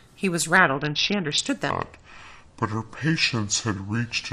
He was rattled, and she understood that, but her patience had reached